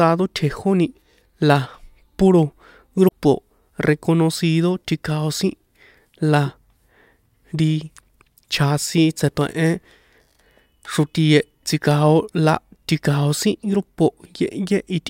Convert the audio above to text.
tjejóni la puro grupo reconocido tji̱kao̱ sin la nti chjasin tsetoehen xrotie tsikao la tji̱kao sin grupo yéhyé